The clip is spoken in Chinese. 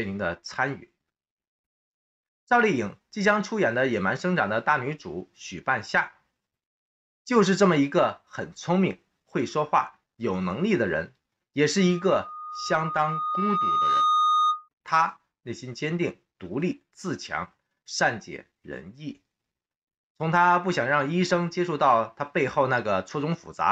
您的参与。赵丽颖即将出演的《野蛮生长》的大女主许半夏，就是这么一个很聪明、会说话、有能力的人，也是一个相当孤独的人。她内心坚定、独立、自强、善解人意。从她不想让医生接触到她背后那个错综复杂、